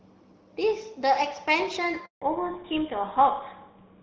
these expansion almost came to a halt